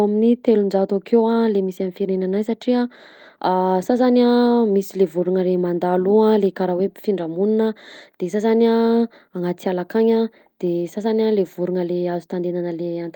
amin'ny telonjato akeo le misy firenenagnahy satria sasany misy le vorogna le mandalo io le karaha hoe mpifindra monina de sasany a anaty ala akany de sasany le vorogna le azo tandenana le